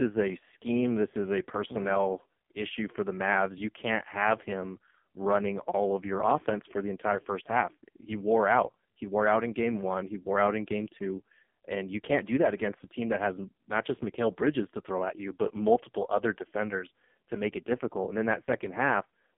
is a scheme, this is a personnel mm-hmm. issue for the Mavs. You can't have him running all of your offense for the entire first half. He wore out. He wore out in game one, he wore out in game two. And you can't do that against a team that has not just Mikal Bridges to throw at you, but multiple other defenders to make it difficult. And in that second half,